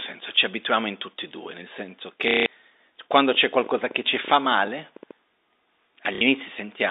senso, ci abituiamo in tutti e due, nel senso che quando c'è qualcosa che ci fa male, agli inizi sentiamo,